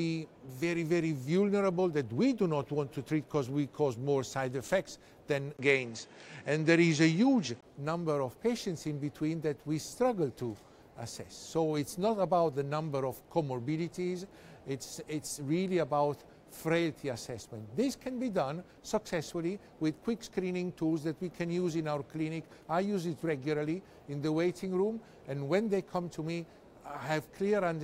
the very, very vulnerable that we do not want to treat because we cause more side effects than gains. And there is a huge number of patients in between that we struggle to assess. So it's not about the number of comorbidities, it's, it's really about frailty assessment. This can be done successfully with quick screening tools that we can use in our clinic. I use it regularly in the waiting room and when they come to me, have clear